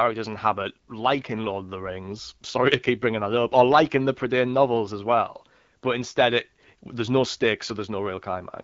characters inhabit, like in Lord of the Rings. Sorry to keep bringing that up, or like in the Prydain novels as well. But instead, it there's no stakes, so there's no real climax.